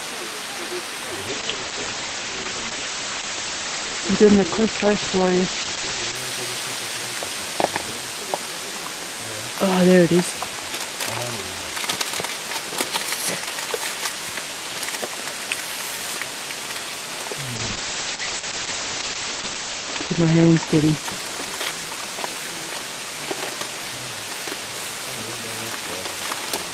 I'm doing the quick face for you. Oh, there it is. Keep my hands steady.